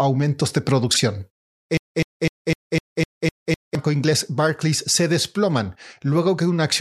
aumentos de producción. En banco inglés Barclays se desploman luego que un